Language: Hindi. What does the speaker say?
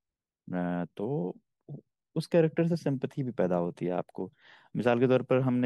हैं अ, तो उ- उस कैरेक्टर से सिंपथी भी पैदा होती है आपको मिसाल के तौर पर हमने